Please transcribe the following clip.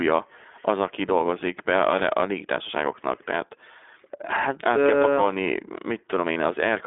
az, aki dolgozik be a, a légitársaságoknak, tehát Hát, el kell pakolni, mit tudom én, az Air